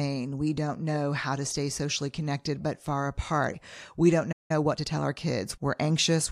sane. We don't know how to stay socially connected but far apart. We don't know what to tell our kids. We're anxious,